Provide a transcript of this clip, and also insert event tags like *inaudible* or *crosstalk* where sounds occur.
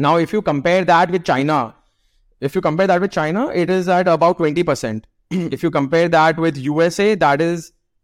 Now, if you compare that with China, if you compare that with China, it is at about 20 percent. *clears throat* if you compare that with USA, that is,